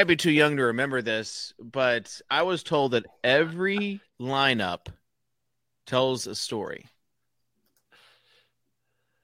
be too young to remember this, but I was told that every lineup tells a story.